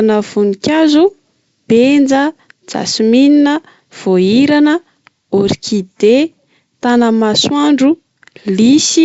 vonikazo: benja, jasmina, voahirana, orchidée, tanamasoandro, lisy,